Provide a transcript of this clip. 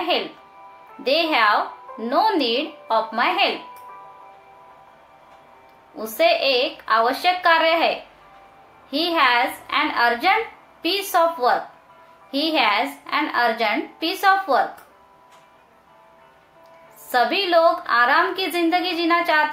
help they have no need of my help उसे एक आवश्यक कार्य है he has an urgent piece of work he has an urgent piece of work सभी लोग आराम की जिंदगी जीना चाहते